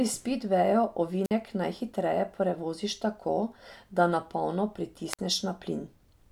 spidveju ovinek najhitreje prevoziš tako, da na polno pritisneš na plin.